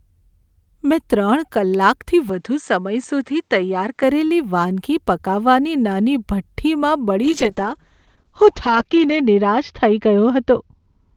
મેં ત્રણ કલાકથી વધુ સમય સુધી તૈયાર કરેલી વાનગી પકાવવાની નાની ભઠ્ઠીમાં બળી જતાં હું થાકીને નિરાશ થઈ ગયો હતો.